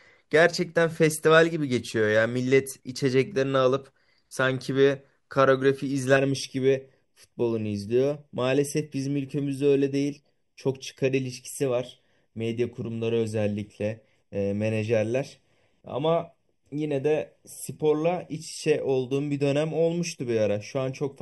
Gerçekten festival gibi geçiyor ya. Millet içeceklerini alıp sanki bir koreografi izlermiş gibi futbolunu izliyor. Maalesef bizim ülkemizde öyle değil. Çok çıkar ilişkisi var. Medya kurumları özellikle, e, menajerler. Ama yine de sporla iç içe olduğum bir dönem olmuştu bir ara. Şu an çok